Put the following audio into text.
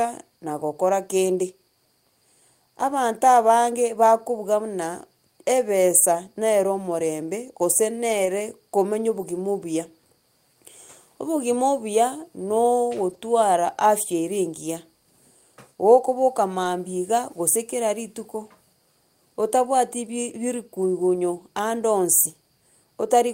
na gokora kende. Abanto abange bakobuga buna ebesa nero omorembe gose nere komenya obogima obuya. Obogima obuya nooo ogotwara afya ere engiya gokoboka mambia iga gose kera rituko otabwati bi birikuigunyo ande onsi,